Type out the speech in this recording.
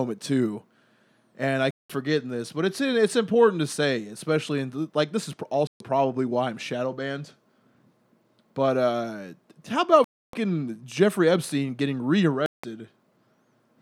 moment too. And I forgetting this, but it's in, it's important to say, especially in like this is also probably why I'm shadow banned. But uh how about fucking Jeffrey Epstein getting rearrested